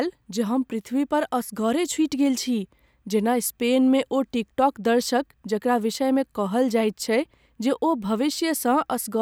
जे हम पृथ्वी पर असगरे छुटि गेल छी जेना स्पेन मे ओ टिकटॉक दर्शक जकरा विषयमे कहल जायत छै जे ओ भविष्यसँ असगरे